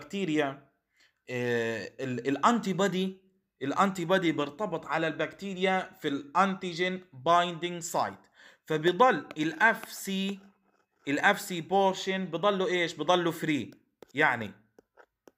البكتيريا آه، الانتي بودي الانتي بودي بيرتبط على البكتيريا في الانتيجين بايندينج سايت فبضل الاف سي الاف سي بورشن بضلوا ايش بضلوا فري يعني